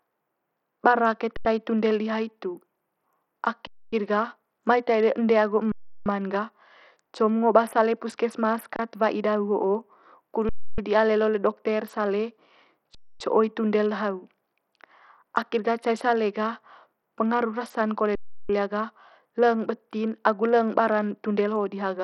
bara keta i tundel diha hitu. Akhir gah mai tae de ende agu ema'n gah co'm ngo ba sale puskesmas kat wa'i de hau ho'o kudu di'a lelo le dokter sale co i tundel de hau. Akhir gah cai sale gah pengaru rasa'n kole liha gah leng beti'n agu leng bara'n tundel ho diha